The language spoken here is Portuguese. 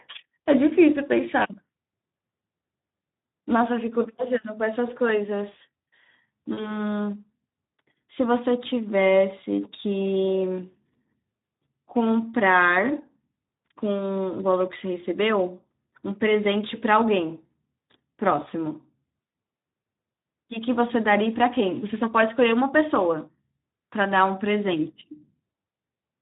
É difícil pensar. Nossa, eu fico viajando com essas coisas. Hum, se você tivesse que comprar com o valor que você recebeu, um presente pra alguém próximo, o que que você daria e pra quem? Você só pode escolher uma pessoa pra dar um presente.